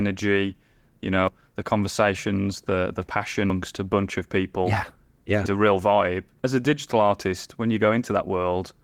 energy, you know, the conversations, the the passion amongst a bunch of people, yeah, yeah, is a real vibe. As a digital artist, when you go into that world,